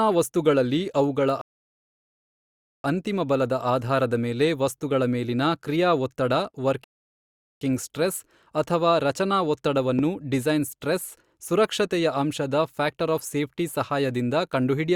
ರಚನಾವಸ್ತುಗಳಲ್ಲಿ ಅವುಗಳ ಅಂತಿಮಬಲದ ಆಧಾರದ ಮೇಲೆ ವಸ್ತುಗಳ ಮೇಲಿನ ಕ್ರಿಯಾಒತ್ತಡ ವರ್ಕಿಂಗ್ ಸ್ಟ್ರೆಸ್ ಅಥವಾ ರಚನಾಒತ್ತಡವನ್ನು ಡಿಸೈನ್ ಸ್ಟ್ರೆಸ್ ಸುರಕ್ಷತೆಯ ಅಂಶದ ಫ್ಯಾಕ್ಟರ್ ಆಫ್ ಸೇಫ್ಟಿ ಸಹಾಯದಿಂದ ಕಂಡು